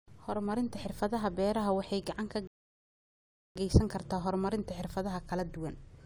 Horumarinta Xirfadaha Beeraha waxay gacan ka geysan kartaa horumarinta xirfado kala duwan.